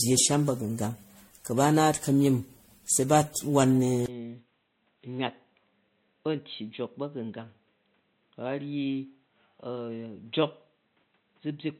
byyi sham bagangang, ku ba naat kamyime be ba won nywat an tyyi gek bagangang to a yyi jok u byy